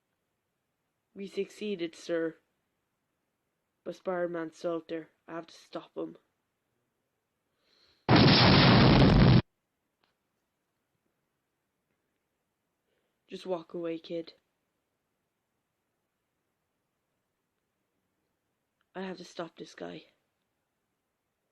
We succeeded, sir. But Spider-Man there. I have to stop him. Just walk away, kid. I have to stop this guy.